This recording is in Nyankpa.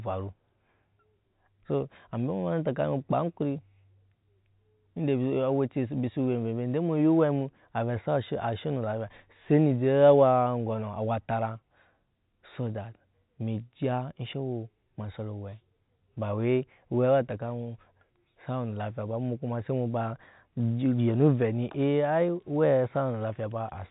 evaru so ambe ema si teka emi akpan ankuri ende embi si ya awe ci mbi si we amvevei ende emu ya owɛ mu sa vɛ so that emi ciya owɛ teka enu sa we nu lafiya ba se emu kuma se emu ba yen ovɛ ni owe ema sa we nu lafiya ba a